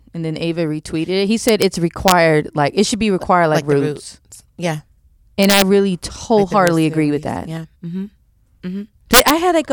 And then Ava retweeted it. He said it's required, like it should be required, like, like roots. roots. Yeah. And I really wholeheartedly like agree with that. Yeah. Mm-hmm. Mm-hmm. I had like